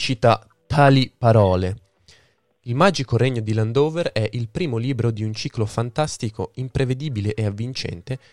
recita tali parole. Il magico regno di Landover è il primo libro di un ciclo fantastico, imprevedibile e avvincente,